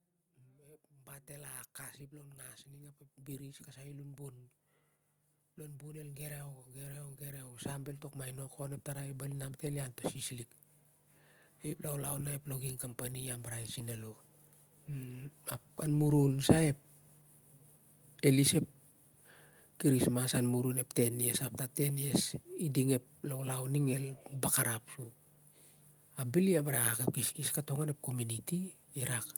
el biris kasoi lonh bon lon bon el gerew el gerew soh ap bel tok mainok on ap ep tarai bel dit el ian ta sis lik i ep laulau na ep logginng company i embrace fei alo iding. Ap an murun sa ep krismas an murun ep ten years after ten years i ep laulau ning el balarop sow ap bel i ambrai ep laulau katong sup lon ep kominiti irak